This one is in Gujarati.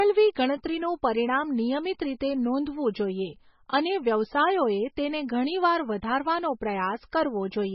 સીએલવી ગણતરીનું પરિણામ નિયમિત રીતે નોંધવું જોઈએ અને વ્યવસાયોએ તેને ઘણીવાર વધારવાનો પ્રયાસ કરવો જોઈએ.